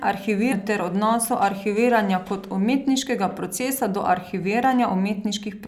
arhiviranju ter odnosu arhiviranja kot umetniškega procesa do arhiviranja umetniških